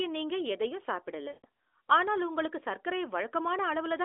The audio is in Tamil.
நீங்க எதையும் சாப்பிடல, ஆனால் உங்களுக்கு சக்கரை வழக்கமான அளவுலதான்